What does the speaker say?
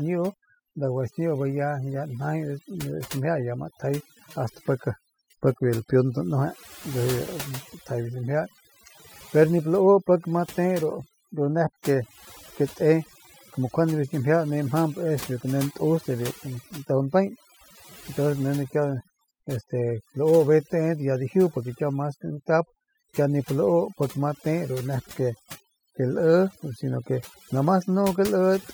xiñiu bijiy ya njajay biu ximjia bijiy ya ma tjay ast biu pik lapiunt danueje bijiy biu tjay biu ximjia pero nip lau pik ma te ru ru nep ke te como mjamp biu ximjia nijiy mjamp es biu kane ntus de biu kantau npay ntonces nijiy kiau lau bijiy tedat ya dijiu porque kiau mas kantap kiau nip lau pik mate ru nep ke lii nomas lanu ke lii.